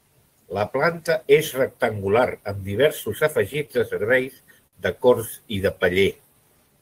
La planta és rectangular amb diversos afegits de serveis, de corts i de paller.